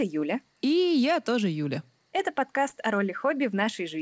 Юля. И я тоже Юля. Это подкаст о роли хобби в нашей